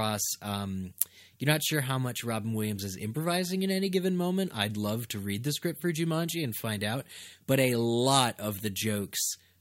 across. Um, you're not sure how much Robin Williams is improvising in any given moment. I'd love to read the script for Jumanji and find out, but a lot of the jokes